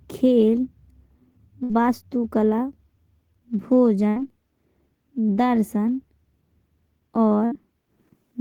खेल वास्तु कला भोजन दर्शन। और